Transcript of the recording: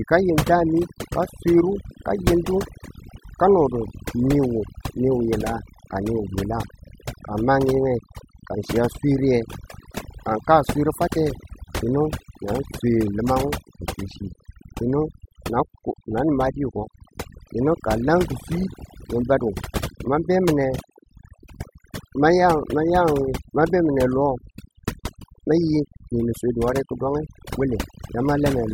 ka yin dami ka suiru ka yindu kanodu niwu ni wile nga ka ni wubwila nga? ka ng ma yinge ka chi swe a riya kaswedu fateyinu nan swe li̱mang ng ti chi nan ni̱ madiyiko yinu ka a lankiswi mi̱n badu ma bemi̱ne lo ma yi ni ni̱ swedu ware mi bwale bwale yama lame